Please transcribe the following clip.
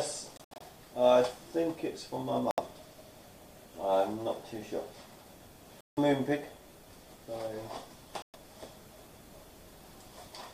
this, I think it's from my mum. I'm not too sure. Moonpig. So,